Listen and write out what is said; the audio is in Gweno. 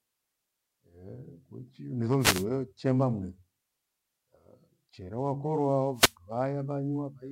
ehe!kuichi nitho mfiri wee chemba mng'e aah! cherewa korwa oh! vandu vaaya vanywa